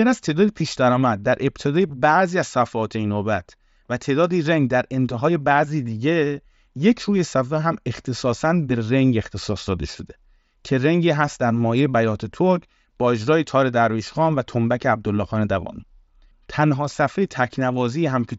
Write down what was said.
از تعداد پیش درآمد در ابتدای بعضی از صفحات این نوبت و تعدادی رنگ در انتهای بعضی دیگه یک روی صفحه هم اختصاصا به رنگ اختصاص داده شده که رنگی هست در مایه بیات ترک با اجرای تار درویش خان و تنبک عبدالله خان دوان تنها صفحه تکنوازی هم که